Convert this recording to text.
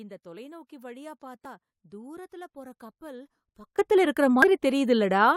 இந்த தொலைநோக்கி வழியா பாத்தா, தூரத்துல போற கப்பல், பக்கத்துல இருக்கற மாதிரி தெரியுதுல்லடா...